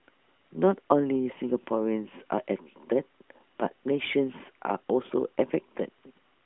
not only Singaporeans are affected but Malaysians are also affected